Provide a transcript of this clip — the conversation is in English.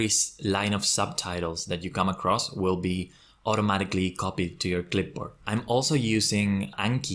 line of subtitles that you come across will be automatically copied to your clipboard. I'm also using Anki